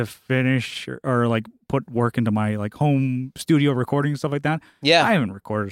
finish or, or like put work into my like home studio recording and stuff like that yeah i haven't recorded